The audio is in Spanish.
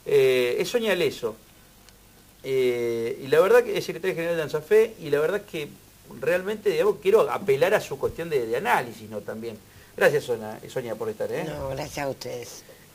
Eh, es soñar eso. Eh, y la verdad que es secretario general de ANSAFE y la verdad que realmente, quiero apelar a su cuestión de, análisis, ¿no? También. Gracias, eh, Sonia, por estar, ¿eh? No, gracias a ustedes.